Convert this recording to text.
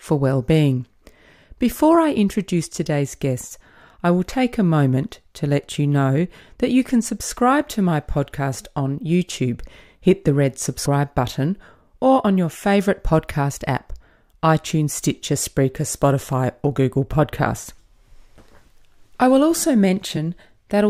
for well-being. Before I introduce today's guests, I will take a moment to let you know that you can subscribe to my podcast on YouTube hit the red subscribe button, or on your favourite podcast app iTunes, Stitcher, Spreaker, Spotify, or Google Podcasts. I will also mention that